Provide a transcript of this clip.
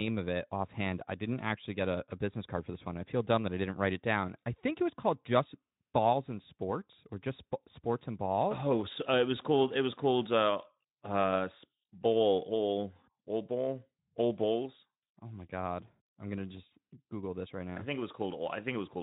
name of it offhand. I didn't actually get a, a business card for this one. I feel dumb that I didn't write it down. I think it was called just balls and sports, or just b- sports and balls? Oh, so, uh, it was called it was called uh, uh, ball. all all ball. all balls. Oh my god, I'm gonna just Google this right now. I think it was called all. I think it was called